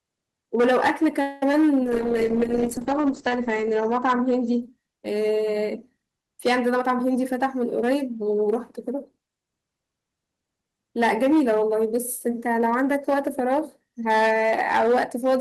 ولو أكل كمان من من ثقافة مختلفة يعني لو مطعم هندي آه، في عندنا مطعم هندي فتح من قريب ورحت كده لا جميلة والله بس انت لو عندك وقت فراغ ه- أو وقت فاضي